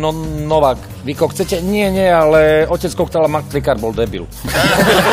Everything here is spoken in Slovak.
no, Vy ko chcete? Nie, nie, ale otec koktala Maktlikar bol debil.